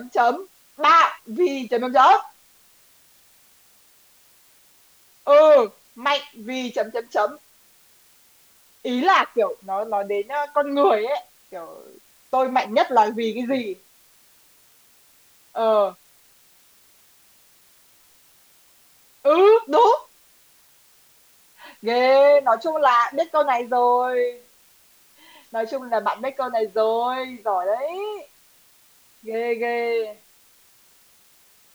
chấm bạn vì chấm chấm chấm ừ mạnh vì chấm chấm chấm ý là kiểu nó nói đến ờ, con người ấy kiểu tôi mạnh nhất là vì cái gì ờ ừ đúng Ghê, nói chung là biết câu này rồi. Nói chung là bạn biết câu này rồi, giỏi đấy. Ghê ghê.